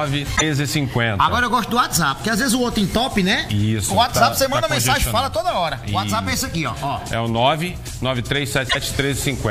1350. Agora eu gosto do WhatsApp, porque às vezes o outro em top, né? Isso. O WhatsApp tá, você manda tá mensagem, fala toda hora. O WhatsApp é esse aqui, ó. ó. É o 99377 1350.